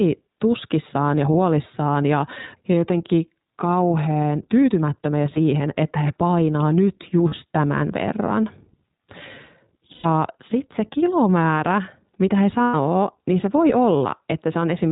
tuskissaan ja huolissaan ja, ja jotenkin kauhean tyytymättömiä siihen, että he painaa nyt just tämän verran. Ja sitten se kilomäärä, mitä he sanoo, niin se voi olla, että se on